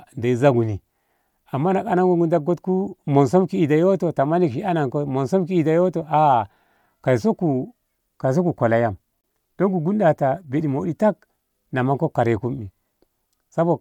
ndeyi za nguni amma na ngu ananko ta go ku monsom ki ido ƙoto ta manakshi anan ko monson ki ido ƙoto a kaiso kaiso ku kola yam don ku gunɓanta ɓedi mohdi tak namanku karaikum i sabok